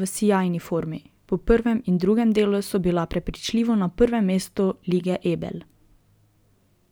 v sijajni formi, po prvem in drugem delu so bila prepričljivo na prvem mestu Lige Ebel.